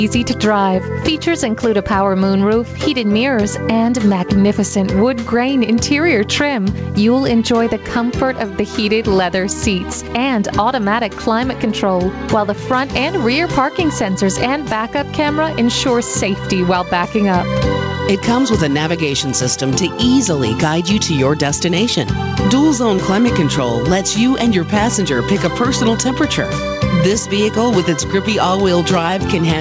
easy to drive. Features include a power moonroof, heated mirrors, and magnificent wood grain interior trim. You'll enjoy the comfort of the heated leather seats and automatic climate control, while the front and rear parking sensors and backup camera ensure safety while backing up. It comes with a navigation system to easily guide you to your destination. Dual zone climate control lets you and your passenger pick a personal temperature. This vehicle with its grippy all-wheel drive can